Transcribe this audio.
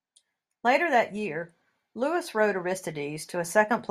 Later that year, Lewis rode Aristides to a second-place